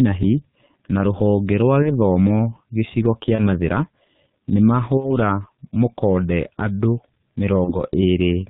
na hi na rũhonge rwa gĩthomo gĩcigo kia Mathira, nĩmahũra mũkonde andũ mĩrongo ĩrĩ